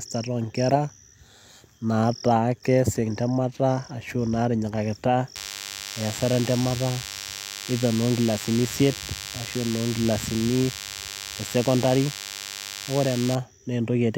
oo nkera nataa kees entemata, either enoo nkilasini isiet, ashu enoo nkilasini e sekontari. naa ore ena, naa entoki